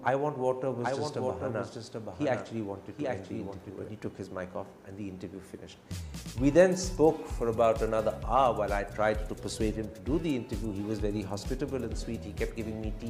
I want water was just a बहाना he actually wanted to end the interview and he took mic off and the interview finish we then spoke for about another uh well I tried to persuade him to do the interview he was very hospitable and sweet he kept giving me T